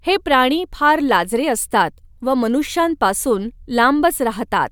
हे प्राणी फार लाजरे असतात व मनुष्यांपासून लांबच राहातात.